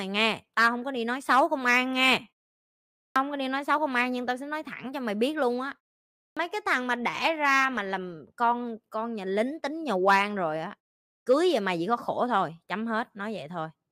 nghe tao không có đi nói xấu công an nghe tao không có đi nói xấu công an nhưng tao sẽ nói thẳng cho mày biết luôn á mấy cái thằng mà đẻ ra mà làm con con nhà lính tính nhà quan rồi á cưới về mày chỉ có khổ thôi chấm hết nói vậy thôi